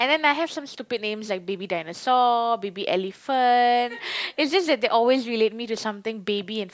and then I have some stupid names like Baby Dinosaur Baby Elephant it's just that they always relate me to something baby and